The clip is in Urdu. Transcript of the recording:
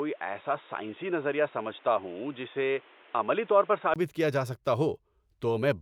کوئی ایسا سائنسی نظریہ سمجھتا ہوں جسے عملی طور پر ثابت کیا جا سکتا ہو تو میں